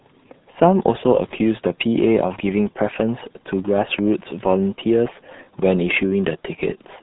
some also accused the P A of giving preference to grassroots volunteers when issuing the tickets